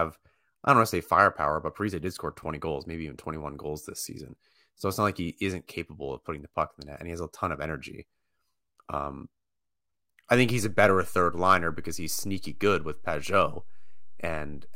I don't want to say firepower, but Parise did score 20 goals, maybe even 21 goals this season. So it's not like he isn't capable of putting the puck in the net, and he has a ton of energy. Um, I think he's a better third liner because he's sneaky good with Pageau and